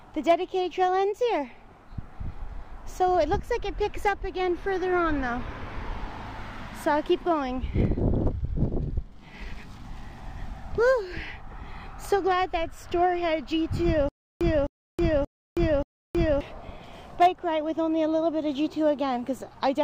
the dedicated trail ends here. So it looks like it picks up again further on though. So I'll keep going. So glad that store had G2. a bike ride with only a little bit of G2 again because I